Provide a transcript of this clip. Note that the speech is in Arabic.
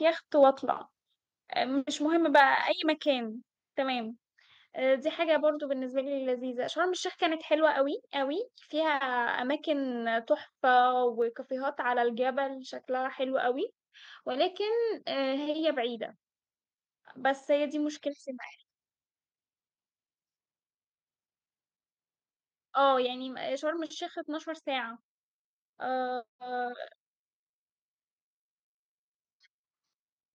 في يخت واطلع أه مش مهم بقى اي مكان تمام أه دي حاجة برضو بالنسبة لي لذيذة شرم الشيخ كانت حلوة قوي قوي فيها اماكن تحفة وكافيهات على الجبل شكلها حلو قوي ولكن أه هي بعيدة بس هي دي مشكلتي معاها اه يعني آه، شرم الشيخ 12 ساعة آه، آه،